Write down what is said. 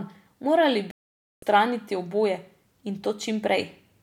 morali odstraniti oboje, in to čim prej.